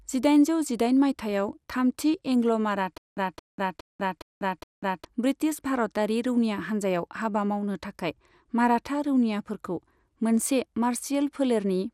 जिदाइनजौ जिदाइन मायथाइयाव थामथि एंग्ल माराठा ब्रिटिश भारतारि रौनिया हान्जायाव हाबा मावनो थाखाय माराठा रौनियाफोरखौ मोनसे मार्शियेल फोलेरनि